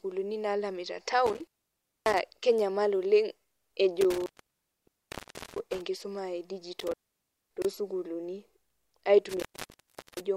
sukulini nalamita taon, kenyamal oleng ejo enkisuma edijitol tosukuulini aitumia naijo